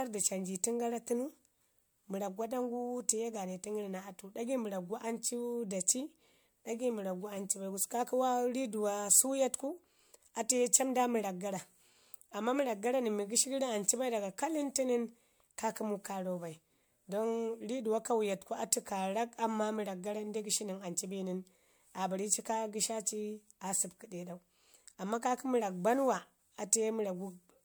atu. Dagə mərrak gu ancu da ci dagi mərrakgu anlu bai gwaku ka kə riiduwa suya tuku atuye cam nda mərr akgata amma mərak gara nən mii gəshi gəri ancu bai daga kat lənti nən ka kəmu karrakgu bai don rriduwa kauya tuku amman mərrak gara lnde gəshigə ancu bi nən. aa barri ci ka gəshaci aa səbkəɗa, amman kakə mərrak bannwa atiye mərrakgu